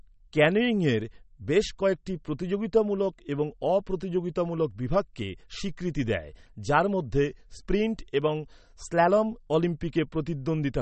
ক্যানোয়িংয়ের বেশ কয়েকটি প্রতিযোগিতামূলক এবং অপ্রতিযোগিতামূলক বিভাগকে স্বীকৃতি দেয়, যার মধ্যে স্প্রিন্ট এবং স্ল্যালম অলিম্পিকে প্রতিদ্বন্দ্বিতা